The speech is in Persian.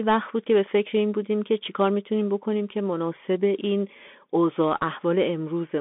وقت بود که به فکر این بودیم که چیکار میتونیم بکنیم که مناسب این اوضاع احوال امروز